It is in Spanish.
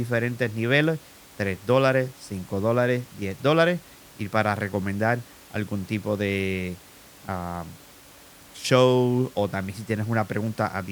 diferentes niveles, tres dólares, cinco dólares, 10 dólares. Y para recomendar algún tipo de ah, show o también si tienes una pregunta